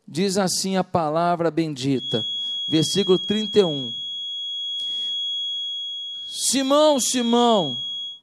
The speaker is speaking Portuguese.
Diz assim a palavra bendita, versículo 31. Simão, Simão,